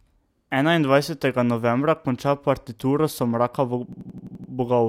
Enaindvajsetega novembra konča partituro Somraka bogov.